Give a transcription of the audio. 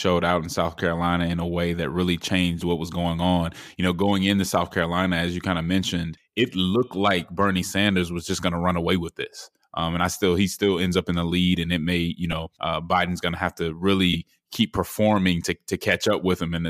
showed out in South Carolina in a way that really changed what was going on. You know, going into South Carolina, as you kind of mentioned, it looked like Bernie Sanders was just going to run away with this. Um, and I still, he still ends up in the lead, and it may, you know, uh, Biden's going to have to really keep performing to, to catch up with him and